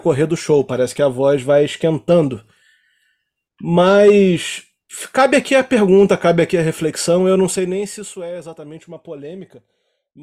decorrer do show, parece que a voz vai esquentando. Mas cabe aqui a pergunta, cabe aqui a reflexão, eu não sei nem se isso é exatamente uma polêmica